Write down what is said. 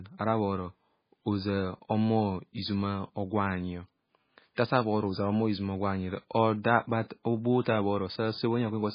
ara bhorohoʒar a hohumo izuma hogwanyi. Nta asa bhorohoʒar ha humo iʒuma hogwanyi re odaa bothaa bhoro huyana akwwn kwase